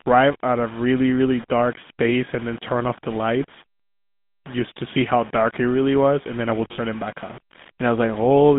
drive out of really really dark space and then turn off the lights just to see how dark it really was, and then I will turn it back on. And I was like, holy